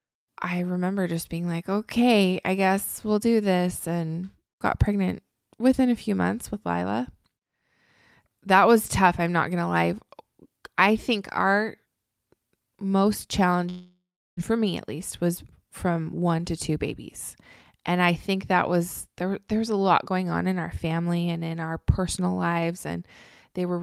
I remember just being like, okay, I guess we'll do this, and got pregnant within a few months with Lila that was tough. I'm not going to lie. I think our most challenging for me at least was from one to two babies. And I think that was there there's a lot going on in our family and in our personal lives and they were